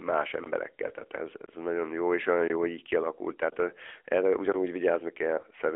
más emberekkel. Tehát ez, ez nagyon jó, és olyan jó, hogy így kialakult. Tehát erre ugyanúgy vigyázni kell